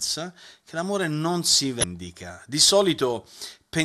che l'amore non si vendica. Di solito